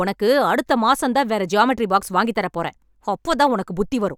உனக்கு அடுத்த மாசம் தான் வேற ஜியாமெட்ரி பாக்ஸ் வாங்கித் தரப் போறேன். அப்போ தான் உனக்கு புத்தி வரும்.